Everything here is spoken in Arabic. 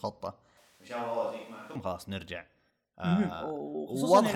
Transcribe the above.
بالخطه يوم شافوا اوه زيك معكم خلاص نرجع آه واضح يعني